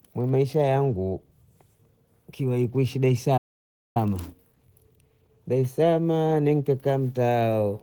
mwi Maisha yangu kiwai kuishi daesalama, daesalama ninkekaa mtaa